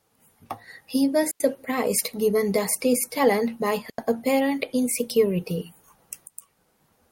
He was surprised, given Dusty's talent, by her apparent insecurity.